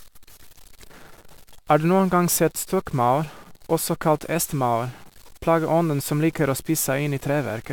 Har du noen gang sett stokkmaur, også kalt hestemaur, plageånden som liker å spise seg inn i treverket?